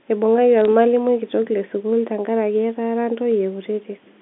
Eibungaki olmalimui kitok le sukuul tenkaraki etaara ntoyie kutitik